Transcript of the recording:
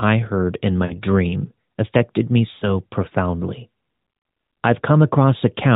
I heard in my dream affected me so profoundly. I've come across accounts